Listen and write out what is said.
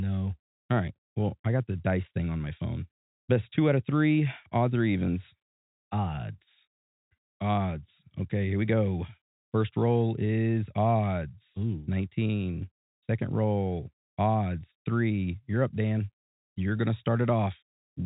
No. All right. Well, I got the dice thing on my phone. Best two out of three, odds or evens? Odds. Odds. Okay, here we go. First roll is odds. Ooh. 19. Second roll, odds, three. You're up, Dan. You're going to start it off.